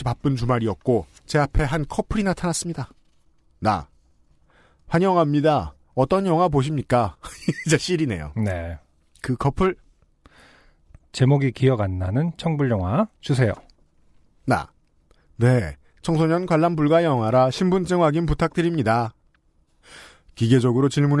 바쁜 주말이었고 제 앞에 한 커플이 나타났습니다. 나 환영합니다. 어떤 영화 보십니까? 진짜 실이네요. 네. 그 커플 제목이 기억 안 나는 청불 영화 주세요. 나 네. 청소년 관람 불가 영화라 신분증 확인 부탁드립니다. 기계적으로 질문을